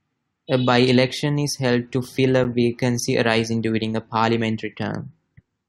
A by-election is held to fill a vacancy arising during a parliamentary term.